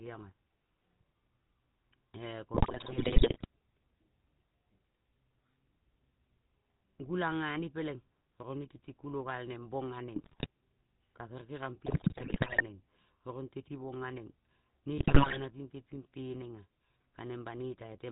mangeiong ea. Ee ko keree gulang nga ne peleng ovo teti kulo gal neng bong ea neng ka gerel kenong ping lepeng kei neng oro leti bong ea neng nele mana pimppimpe nengea ka neng banoi tai te